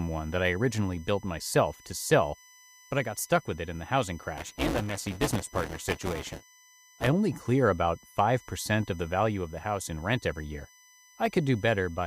one that I originally built myself to sell, but I got stuck with it in the housing crash and a messy business partner situation. I only clear about 5% of the value of the house in rent every year. I could do better by